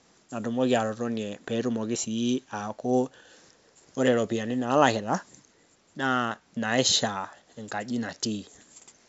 natumoki atotonie, pee etumoki sii aaku ore iropiani naalakita, naa inaishaa enkaji natii.